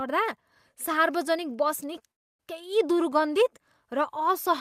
चढ्दा सार्वजनिक बस निकै दुर्गन्धित र